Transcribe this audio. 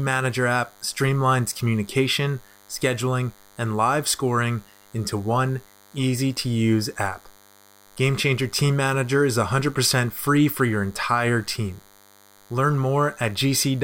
Manager app streamlines communication, scheduling, and live scoring into one easy to use app. Game Changer Team Manager is 100% free for your entire team. Learn more at